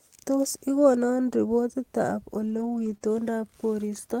Tos igono ripotitab oleu itondab koristo